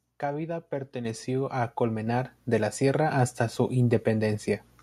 Cabida perteneció a Colmenar de la Sierra hasta su independencia.